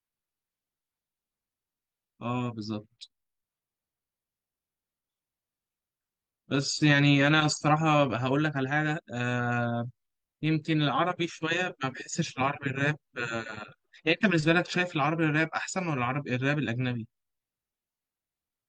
اه بالظبط بس يعني انا الصراحه هقول لك على حاجه آه يمكن العربي شويه ما بحسش العربي الراب آه يعني انت بالنسبه لك شايف العربي الراب احسن ولا العربي الراب الاجنبي